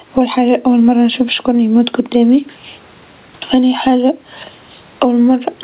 أول حاجه أول مرا نشوف شكون يموت قدامي، ثاني حاجه أول مرا